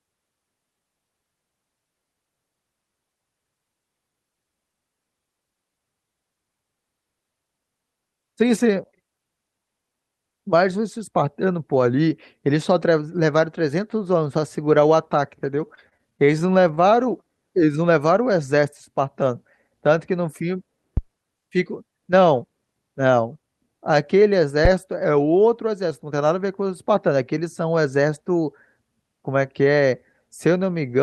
Sim, sim. Mas os espartanos, pô, ali, eles só tre- levaram 300 anos para segurar o ataque, entendeu? Eles não levaram, eles não levaram o exército espartano. Tanto que no fim ficam. Não, não. Aquele exército é outro exército, não tem nada a ver com os espartanos. Aqueles são o exército como é que é? Se eu não me